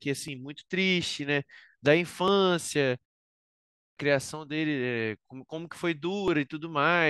que, assim, muito triste, né? Da infância, criação dele, é, como, como que foi dura e tudo mais.